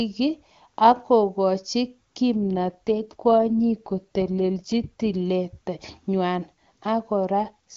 ak kokachi kimatet kwanyik kotelechingen tililitanwany ak kora